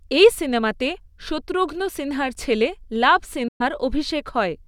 এই সিনেমাতে শত্রুঘ্ন সিনহার ছেলে লাভ সিনহার অভিষেক হয়।